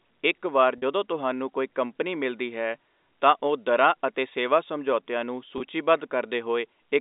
ਇੱਕ ਵਾਰ ਜਦੋਂ ਤੁਹਾਨੂੰ ਕੋਈ ਕੰਪਨੀ ਮਿਲਦੀ ਹੈ, ਤਾਂ ਉਹ ਦਰਾਂ ਅਤੇ ਸੇਵਾ ਸਮਝੌਤਿਆਂ ਨੂੰ ਸੂਚੀਬੱਧ ਕਰਦੇ ਹੋਏ